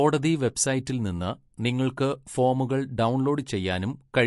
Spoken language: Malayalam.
കോടതി വെബ്സൈറ്റിൽ നിന്ന് നിങ്ങൾക്ക് ഫോമുകൾ ഡൗൺലോഡ് ചെയ്യാനും